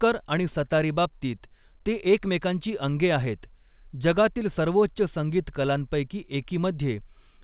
आणि सतारीबाबतीत, ते एकमेकांची अंगे आहेत, जगातील सर्वोच्च संगीत कलांपैकी एकीमध्ये,